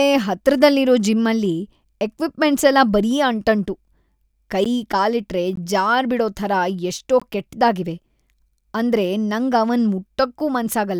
ಹತ್ರದಲ್ಲಿರೋ ಜಿಮ್‌ಅಲ್ಲಿ ಎಕ್ವಿಪ್ಮೆಂಟ್ಸೆಲ್ಲ ಬರೀ ಅಂಟಂಟು.. ಕೈ ಕಾಲಿಟ್ರೆ ಜಾರ್ಬಿಡೋ ಥರ ಎಷ್ಟ್ ಕೆಟ್ದಾಗಿವೆ ಅಂದ್ರೆ ನಂಗ್‌ ಅವನ್ನ ಮುಟ್ಟೋಕೂ ಮನ್ಸಾಗಲ್ಲ.